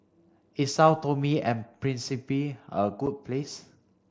is Sao Tome and Principe a good place